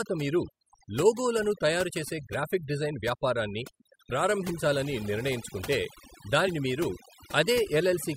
మీరు లోగోలను తయారుచేసే గ్రాఫిక్ డిజైన్ వ్యాపారాన్ని ప్రారంభించాలని నిర్ణయించుకుంటే, దానిని మీరు అదే ఎల్ఎల్సి